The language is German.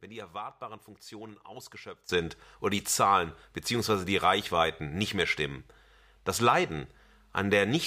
wenn die erwartbaren Funktionen ausgeschöpft sind oder die Zahlen bzw. die Reichweiten nicht mehr stimmen. Das Leiden, an der nicht